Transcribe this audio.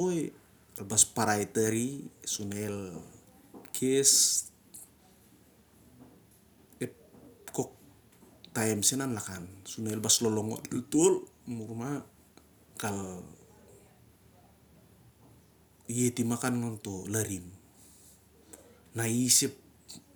al bas al parai tari sur na el longlongon el tol sur na iet ima khan lonto larim. Al iet toh larim